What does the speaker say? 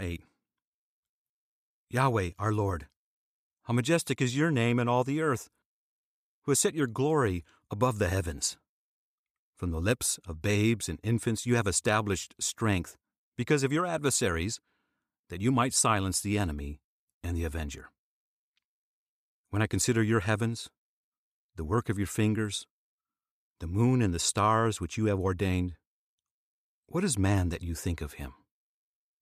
8 Yahweh, our Lord, how majestic is your name in all the earth, who has set your glory above the heavens. From the lips of babes and infants you have established strength because of your adversaries, that you might silence the enemy and the avenger. When I consider your heavens, the work of your fingers, the moon and the stars which you have ordained, what is man that you think of him?